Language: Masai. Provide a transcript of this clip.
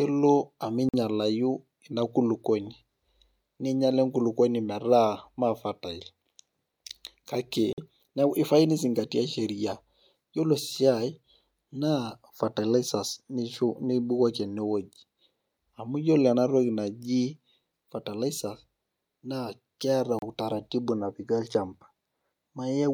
kelo omingialayu ena kulupuoni. ningiala enkulupuoni metaa ime fertile. kake ifai ni zingatia Sheria, iyiolo esiai. naa fertilizerz nibukoki ene wueji amu iyiolo ena toki naji fertilizer naa kiata utaratibu napiki olchampa ime iyau